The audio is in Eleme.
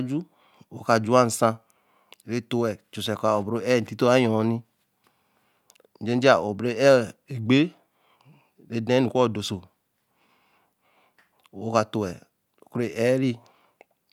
ju, o ka ju wa nsan, e to wal chw sara kōo a ww bere ēe tito yon nn̄e nj̄eje e ra boru ēar eppe re daā nu ku doso, waka tōo wa-l o ku re ēar re,